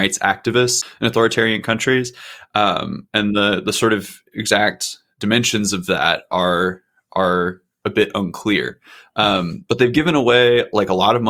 rights activists in authoritarian countries, um, and the the sort of exact dimensions of that are are a bit unclear. Um, but they've given away like a lot of